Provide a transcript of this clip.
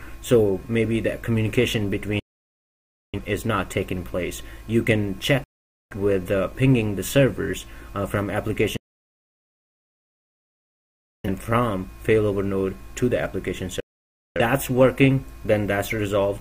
so maybe that communication between is not taking place you can check with pinging the servers from application and from failover node to the application server. that's working, then that's resolved.